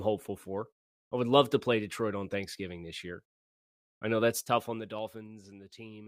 hopeful for. I would love to play Detroit on Thanksgiving this year. I know that's tough on the Dolphins and the team